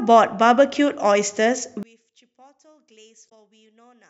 bought Barbecued Oysters with Chipotle Glaze for Winona